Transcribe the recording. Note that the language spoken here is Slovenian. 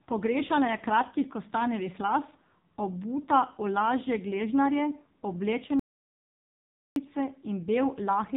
Pogrešana je kratkih kostanjevih las, obuta v lažje gležnarje, oblečena pajkice in bel lahek